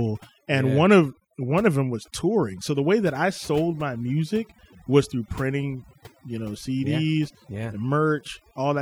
And yeah. one of one of them was touring. So the way that I sold my music yeah. was through printing, you know, CDs, yeah. yeah. merch, all that